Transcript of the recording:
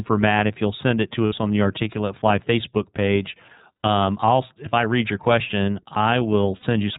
for Matt, if you'll send it to us on the Articulate Fly Facebook page, um, I'll if I read your question, I will send you some